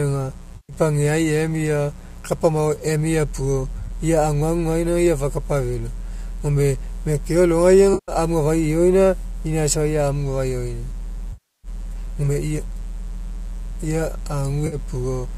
aga ipageai emia kapa maoai emia puo ia a'a aguagu gaina aga fakapa felo gome mekeo alogai aga amu afai ioina inae safa ia amu afai ioina. Gome ia ague puo